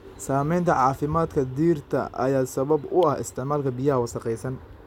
Saamaynta caafimaadka dhirta ay sabab u tahay isticmaalka biyaha wasakhaysan.